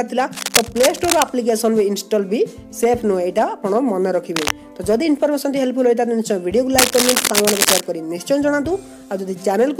লা তো play store application install be safe নুহে এটা আপনার মনে রাখবে তো যদি ইনফরমেশন হেল্পফুল হয়ে থাকে নিশ্চয় ভিডিও লাইক করে নিহত সাংমানকে সেয়ার করে নিশ্চয় জনাতু আর যদি চ্যানেল কু